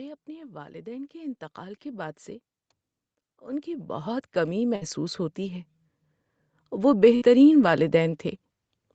اپنے والدین کے انتقال کے بعد سے ان کی بہت کمی محسوس ہوتی ہے۔ وہ بہترین والدین تھے